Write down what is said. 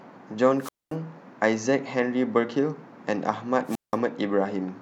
John Clang Isaac Henry Burkill and Ahmad Mohamed Ibrahim